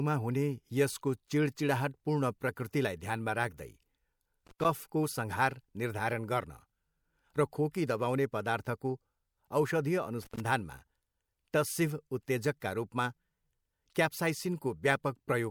हुने यसको चिढचिढाहटपूर्ण प्रकृतिलाई ध्यानमा राख्दै, कफको सँघार निर्धारण गर्न र खोकी दबाउने पदार्थको औषधीय अनुसन्धानमा टस्सिभ उत्तेजकका रूपमा क्याप्साइसिनको व्यापक प्रयोग